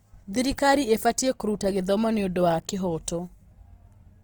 Thirikari ĩbatiĩ kũruta gĩthomo nĩ ũndũ wa kĩhooto.